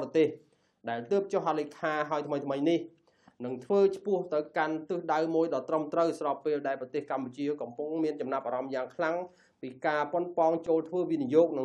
រទេស ដែលទើបចុះហត្ថលេខាហើយថ្មីថ្មីនេះនឹងធ្វើឈ្មោះទៅកាន់ទិសដៅមួយដ៏ត្រឹមត្រូវស្របពេលដែលប្រទេសកម្ពុជាកំពុងមានចំណាប់អារម្មណ៍យ៉ាងខ្លាំងពីការប៉ុនប៉ងចូលធ្វើវិនិយោគនិ